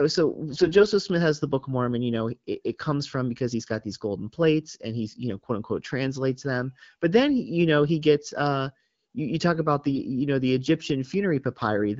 so so Joseph Smith has the Book of Mormon. You know, it, it comes from because he's got these golden plates, and he's you know quote unquote translates them. But then you know he gets uh, you, you, talk about the you know the Egyptian funerary papyri